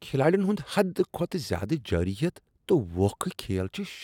کھلاڑین ہنٛد حد کھوتہٕ زیادٕ جارحیت تہٕ ووکھٕ کھیل چھ